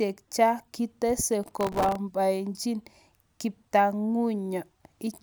Cha kitesee komapapaenje kaptagunyo